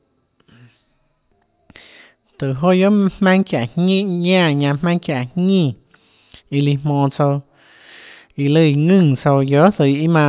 ñánã ñanã jmaønâ çiáhå jñinã iã líã jmonå tsouã iâ lùâ ðønã tsouã guiohà zøhå iâ